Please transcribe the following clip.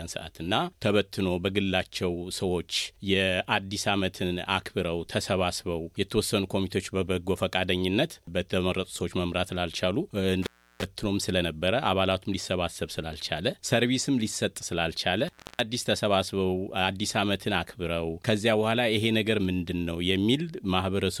ሰዓት እና ተበትኖ በግላቸው ሰዎች የአዲስ ዓመትን አክብረው ተሰባስበው የተወሰኑ ኮሚቴዎች በበጎ ፈቃደኝነት በተመረጡ ሰዎች መምራት ላልቻሉ ተበትኖም ስለነበረ አባላቱም ሊሰባሰብ ስላልቻለ ሰርቪስም ሊሰጥ ስላልቻለ አዲስ ተሰባስበው አዲስ ዓመትን አክብረው ከዚያ በኋላ ይሄ ነገር ምንድን ነው የሚል ማህበረሰቡ